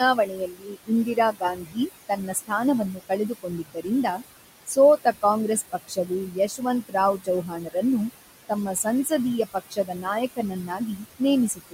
ಚುನಾವಣೆಯಲ್ಲಿ ಇಂದಿರಾ ಗಾಂಧಿ ತನ್ನ ಸ್ಥಾನವನ್ನು ಕಳೆದುಕೊಂಡಿದ್ದರಿಂದ, ಸೋತ ಕಾಂಗ್ರೆಸ್ ಪಕ್ಷವು ಯಶವಂತರಾವ್ ಚೌಹಾಣರನ್ನು ತಮ್ಮ ಸಂಸದೀಯ ಪಕ್ಷದ ನಾಯಕನನ್ನಾಗಿ ನೇಮಿಸಿತು.